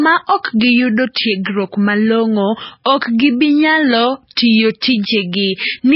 ok giyudo tiegruok malong'o ok gibi nyalo tiyo tijegi.